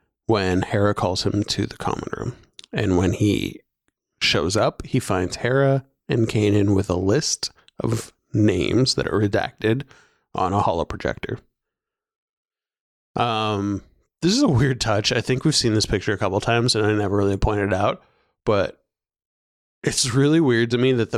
when Hera calls him to the common room. And when he shows up. He finds Hera and Kanan with a list of names that are redacted on a hollow projector. Um, this is a weird touch. I think we've seen this picture a couple times and I never really pointed out, but it's really weird to me that the